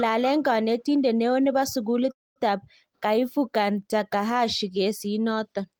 kongalalen kanetindet neoo nebo sukulit ab Kaifukan Takahashi kesit noton